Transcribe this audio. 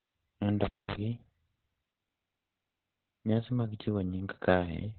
E ndalogi, nyasi mag chiwo nying kae